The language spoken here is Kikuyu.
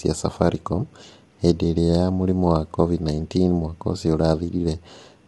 cia safaricom . Hĩndĩ ĩria ya mũrimũ wa COVID-19 mwaka ũcio ũrathirire